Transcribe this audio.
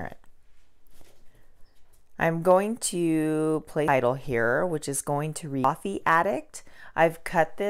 I'm going to place title here, which is going to read Coffee Addict. I've cut